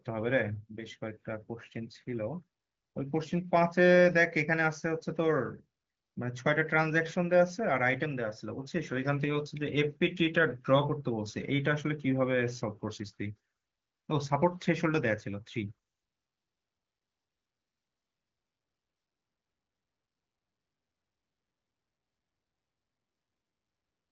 হবে রে বেশ কয়েকটা কোশ্চেন ছিল ওই কোশ্চেন পাঁচে দেখ এখানে আছে হচ্ছে তোর মানে ছয়টা ট্রানজাকশন দেওয়া আছে আর আইটেম দেওয়া ছিল বুঝছিস ওইখান থেকে হচ্ছে যে এফপিটিটা ড্র করতে বলছে এইটা আসলে কিভাবে সলভ করছিস তুই ও সাপোর্ট থ্রেশহোল্ড দেওয়া ছিল থ্রি